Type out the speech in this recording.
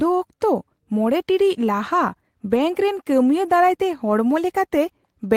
ᱚᱠᱛᱚ ᱕ ᱴᱤᱲᱤᱡ ᱞᱟᱦᱟ ᱵᱮᱹᱝᱠ ᱨᱮᱱ ᱠᱟᱹᱢᱤᱭᱟᱹ ᱫᱟᱨᱟᱭᱛᱮ ᱦᱚᱲᱢᱚ ᱞᱮᱠᱟᱛᱮ